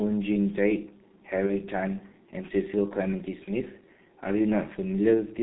Oon Jin Teik Henry Tan and Cecil Clementi Smith Are YOU not familiar with